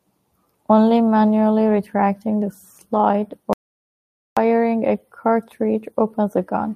Only manually retracting the slide or firing a cartridge opens the gun.